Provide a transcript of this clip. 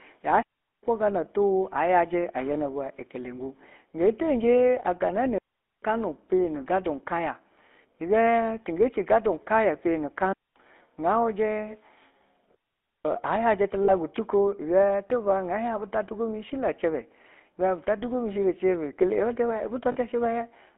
yashi gana to, wo bi zhe yama un, geteje kan kano peye gado kaya ibe ge ce gado kaya peye godo kya gen huji un yaji tulagu tu iko ibe tuba gen hien butwatuga shi lo ucebe butwatuga mishi